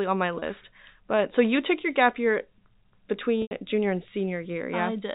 on my list. But so you took your gap year between junior and senior year, yeah? I did.